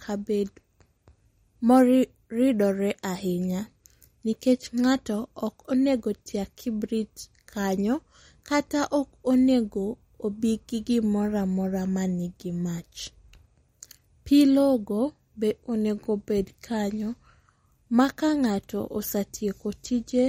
bed moridore ahinya nikech ng'ato ok onego tia kibrit kanyo kata ok onego obigi gimoro amora manigi mach. Pi logo be onego obed kanyo ma ka ng'ato osetieko tije